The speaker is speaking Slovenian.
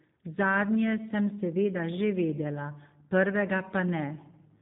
Zadnje sem seveda že vedela, prvega pa ne.